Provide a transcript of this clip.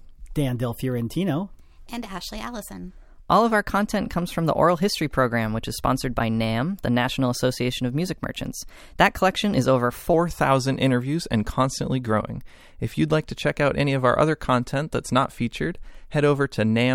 Dan Del Fiorentino, and Ashley Allison. All of our content comes from the Oral History Program, which is sponsored by NAMM, the National Association of Music Merchants. That collection is over 4,000 interviews and constantly growing. If you'd like to check out any of our other content that's not featured, head over to